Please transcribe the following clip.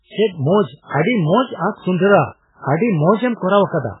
ᱪᱮᱫ ᱢᱚᱡ ! ᱟᱹᱰᱤ ᱢᱚᱡ ᱟᱸᱠ ᱥᱩᱱᱫᱚᱨᱟ ! ᱟᱹᱰᱤ ᱢᱚᱡᱽᱮᱢ ᱠᱚᱨᱟᱣ ᱟᱠᱟᱫᱟ ᱾